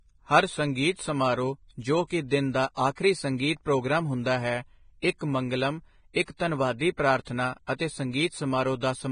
ਹਰ ਸੰਗੀਤ ਸਮਾਰੋਹ ਜੋ ਕਿ ਦਿਨ ਦਾ ਆਖਰੀ ਸੰਗੀਤ ਪ੍ਰੋਗਰਾਮ ਹੁੰਦਾ ਹੈ, ਇੱਕ ਮੰਗਲਮ, ਇੱਕ ਧੰਨਵਾਦੀ ਪ੍ਰਾਰਥਨਾ ਅਤੇ ਸੰਗੀਤ ਸਮਾਰੋਹ ਦਾ